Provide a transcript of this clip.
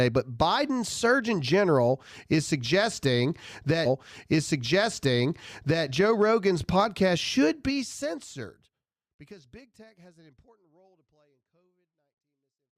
but Biden's Surgeon General is suggesting that Joe Rogan's podcast should be censored because big tech has an important role to play in COVID 19